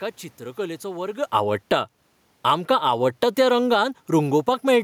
चित्रकलेचो वर्ग आवडटा. आमकां आवडटा त्या रंगान रंगोवपाक मेळटा.